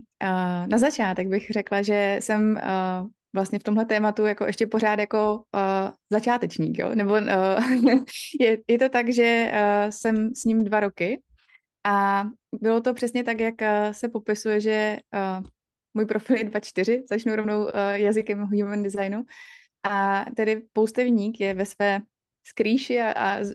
na začátek bych řekla, že jsem vlastně v tomhle tématu jako ještě pořád jako uh, začátečník, jo? nebo uh, je, je to tak, že uh, jsem s ním dva roky a bylo to přesně tak, jak uh, se popisuje, že uh, můj profil je 2.4, začnu rovnou uh, jazykem human designu a tedy poustevník je ve své skrýši a, a